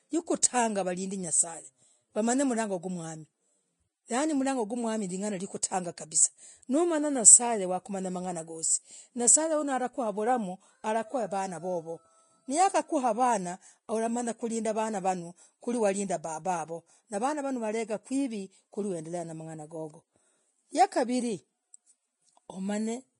ukutangah himbere yanyasai wamanyane mlangoo gwah mwamii yani mlangoo gwah mwamii ling'alah yakutangah nomanyah nye'sa ulamanya mang'ana gosii nye'sa alakuwa vulamm alakuwa vanaa vovoo niakakua vanaa unamanya kulindaa vanaa vovoo kuli walindah babah vavoo kwiri wendelea namang'ana hagoo yakavirii umanye